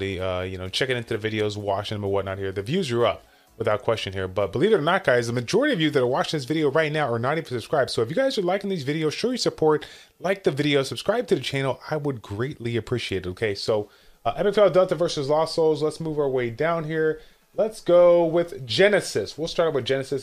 uh, you know, checking into the videos, watching them and whatnot here. The views are up without question here. But believe it or not, guys, the majority of you that are watching this video right now are not even subscribed. So if you guys are liking these videos, show your support, like the video, subscribe to the channel. I would greatly appreciate it. Okay, so uh, MFL Delta versus Lost Souls. Let's move our way down here. Let's go with Genesis. We'll start with Genesis.